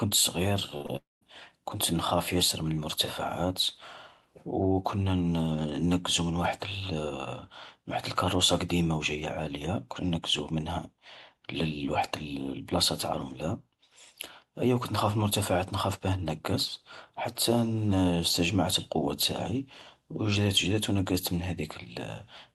كنت صغير، كنت نخاف ياسر من المرتفعات، و كنا ر نقزو من وحد من وحد الكاروسة قديمة و جاية عالية، كنا نقزو منها لال واحد البلاصة نتع رملا. ايا و كنت نخاف من المرتفعات نخاف باه نقز، حتان جمعت القوة تاعي، وجريت جريت ونقزت من هذيك